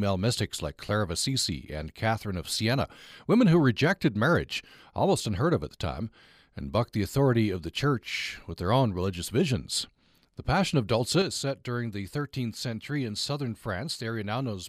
mystics like Clare of Assisi and Catherine of Siena, women who rejected marriage, almost unheard of at the time, and bucked the authority of the Church with their own religious visions. The Passion of Dolssa is set during the 13th century in southern France, the area now known as